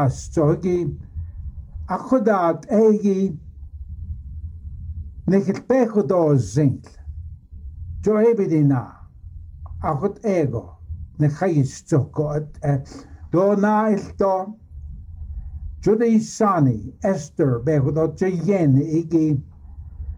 توجي أخدات أيجي نكت بيكو دو الزنك جو إبدينا أخد إيجو Do nechaistogot et Jwyd ei sani, Esther beth oedd o dy yen i behudo jen igi